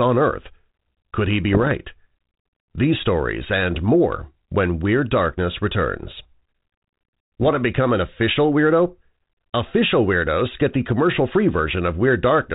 on Earth. Could he be right? These stories and more when Weird Darkness returns. Want to become an official weirdo? Official weirdos get the commercial-free version of Weird Darkness